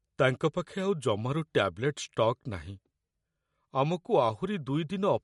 ତାଙ୍କ ପାଖେ ଆଉ ଜମାରୁ ଟ୍ୟାବଲେଟ୍ ଷ୍ଟକ୍ ନାହିଁ । ଆମକୁ ଆହୁରି ୨ ଦିନ